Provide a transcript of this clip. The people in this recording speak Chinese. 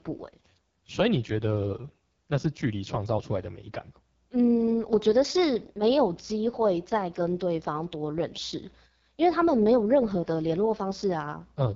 步哎。所以你觉得那是距离创造出来的美感吗？嗯，我觉得是没有机会再跟对方多认识，因为他们没有任何的联络方式啊，嗯，